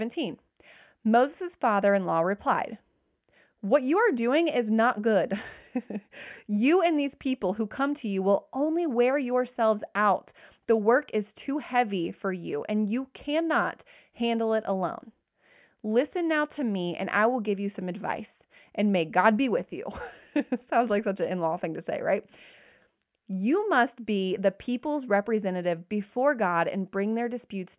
17, Moses' father in law replied, What you are doing is not good. you and these people who come to you will only wear yourselves out. The work is too heavy for you, and you cannot handle it alone. Listen now to me, and I will give you some advice, and may God be with you. Sounds like such an in law thing to say, right? You must be the people's representative before God and bring their disputes